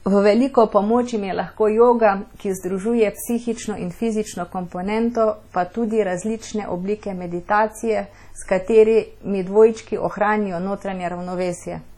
V veliko pomoč jim je lahko joga, ki združuje psihično in fizično komponento, pa tudi različne oblike meditacije, s katerimi dvojčki ohranijo notranje ravnovesje.